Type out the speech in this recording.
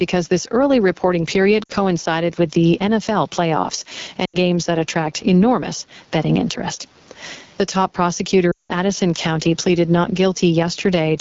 because this early reporting period coincided with the NFL playoffs and games that attract enormous betting interest. The top prosecutor Addison County pleaded not guilty yesterday